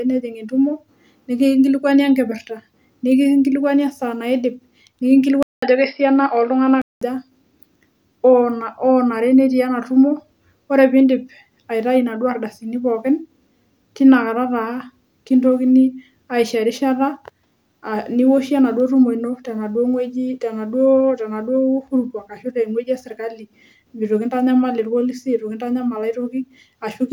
nejing entumo, nikinkwani enkipirta, nikinkilikwani esaa naidip , nikilikwani ajo kesiana oltunganak aja onare netii enatumo . Ore pindip aitayu inaduo ardasini pookin tinakata taa kintokini aisho erishata nioshie enaduo tumo ino tenaduo wueji tenaduo, tenaduo ,tenaduo uhuru park ashu tewueji esirkali itu kintanyamal irpolisi , itu kintanyamal aitoki ashu